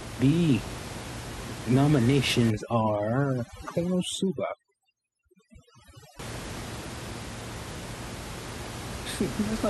The nominations are Konosuba. That's